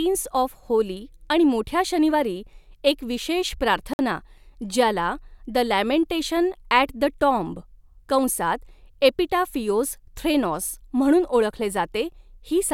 of holy आणि मोठ्या शनिवारी, एक विशेष प्रार्थना ज्याला the lamentation at the tomb कंसात एपीटाफिओस थ्रेनोस म्हणून ओळखले जाते ही